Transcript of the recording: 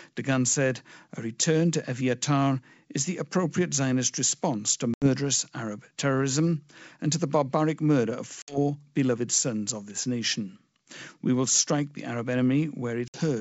Dagan said a return to Evyatar is the appropriate Zionist response to murderous Arab terrorism and to the barbaric murder of four beloved sons of this nation. We will strike the Arab enemy where it